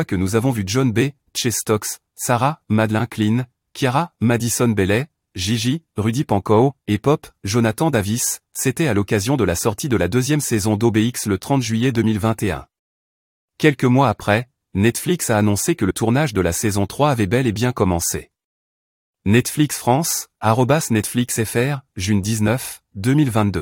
que nous avons vu John B., Stokes, Sarah, Madeleine Klein, Kiara, Madison Bailey, Gigi, Rudy Pankow et Pop, Jonathan Davis, c'était à l'occasion de la sortie de la deuxième saison d'OBX le 30 juillet 2021. Quelques mois après, Netflix a annoncé que le tournage de la saison 3 avait bel et bien commencé. Netflix France, arrobas FR, June 19, 2022.